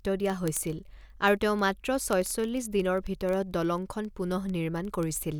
দিয়া হৈছিল আৰু তেওঁ মাত্ৰ ছয়চল্লিছ দিনৰ ভিতৰত দলংখন পুনঃনিৰ্মাণ কৰিছিল।